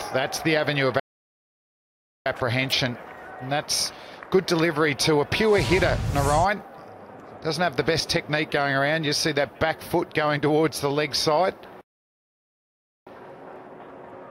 That's the avenue of apprehension. And that's Good delivery to a pure hitter, Narine. Doesn't have the best technique going around. You see that back foot going towards the leg side.